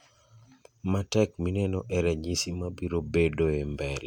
matek mineno e ranyisi mabiro bedoe mbele